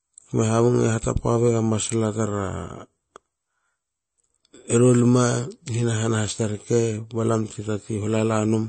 btme habnga hatapa bega masla tar ero lma i hana han has tar rke balam te tatin holala num